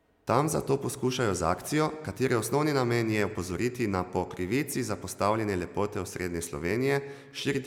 Tam zato poskušajo z akcijo, katere osnovni namen je opozoriti na po krivici zapostavljene lepote osrednje Slovenije, širiti